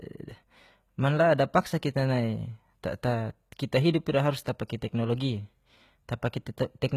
manla ada paksa kita nai kita hidup tura harus tapake teknlogi. tapake